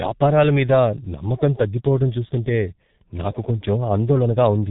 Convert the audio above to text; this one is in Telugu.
వ్యాపారాలమీద నమ్మకం తగ్గిపోవటం చూస్తుంటే నాకు కొంచెం ఆందోళనగా ఉంది.